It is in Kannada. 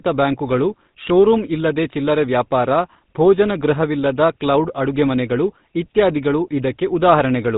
ಬ್ಯಾಂಕುಗಳು, ಶೋರೂಂ ಇಲ್ಲದೆ ಚಿಲ್ಲರೆ ವ್ಯಾಪಾರ, ಭೋಜನ ಗೃಹವಿಲ್ಲದ ಕ್ಲೌಡ್ ಅಡುಗೆಮನೆಗಳು, ಇತ್ಯಾದಿಗಳು ಇದಕ್ಕೆ ಉದಾಹರಣೆಗಳು.